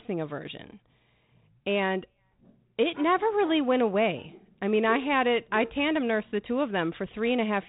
aversion, and it never really went away. I mean, I had it. I tandem nursed the two of them for three and a half